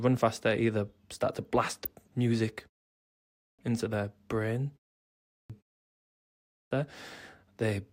run faster either start to blast music into their brain to them faster. They